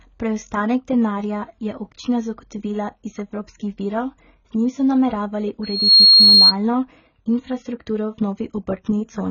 Preostanek denarja je občina zagotovila iz evropskih virov, z njim so nameravali urediti komunalno infrastrukturo v novi obrtni coni.